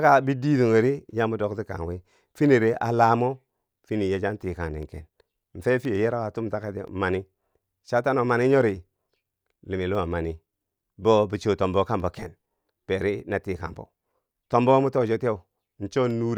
kaka bidotonghe ri yaa mo dogti kang wi, fini di a lamo fini yaa chiyan tikan nen ken, fee fye yerako a tom take tiyeu, mani cha tano mani nyori limi luma mani bou bi choo tombo kambo ken, beri na tokangbo, tombo mo too cho tiyeu cho nure